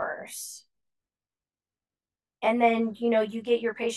worse. And then, you know, you get your patient